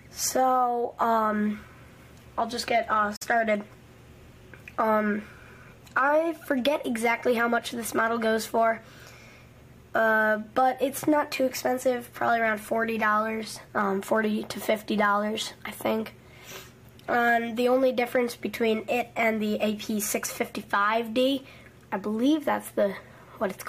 So, um, I'll just get uh, started. Um, I forget exactly how much this model goes for, uh, but it's not too expensive, probably around $40, um, 40 to $50, I think. And um, the only difference between it and the AP655D, I believe that's the what it's